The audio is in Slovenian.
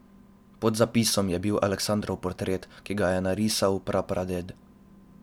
Pod zapisom je bil Aleksandrov portret, ki ga je narisal prapraded.